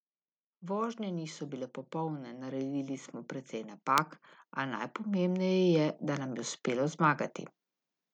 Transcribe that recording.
Vožnje niso bile popolne, naredili smo precej napak, a najpomembneje je, da nam je uspelo zmagati.